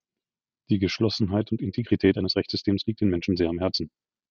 Die Geschlossenheit und Integrität eines Rechtssystems liegt den Menschen sehr am Herzen.